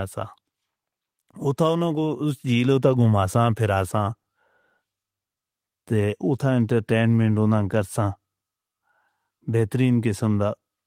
سا۔ اتھا انہاں کو اس جھیل اتھا گھوماتا پھراتا، تے اتھا انٹرٹینمنٹ انہاں کرسا، بہترین قسم دا۔